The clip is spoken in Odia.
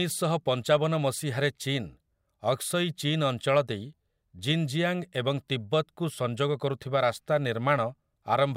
ଉଣେଇଶଶହପଞ୍ଚାବନ ମସିହାରେ ଚୀନ ଅକ୍ସଇ ଚୀନ୍ ଅଞ୍ଚଳ ଦେଇ ଜିନ୍‌ଜିଆଙ୍ଗ ଏବଂ ତିବ୍ବତକୁ ସଂଯୋଗ କରୁଥିବା ରାସ୍ତା ନିର୍ମାଣ ଆରମ୍ଭ